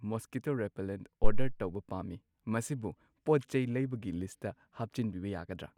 mosquito repellent order ꯇꯧꯕ ꯄꯥꯝꯃꯤ ꯃꯁꯤꯕꯨ ꯄꯣꯠ ꯆꯩ ꯂꯩꯕꯒꯤ ꯂꯤꯁꯇ ꯍꯥꯞꯆꯤꯟꯕꯤꯕ ꯌꯥꯒꯗ꯭ꯔ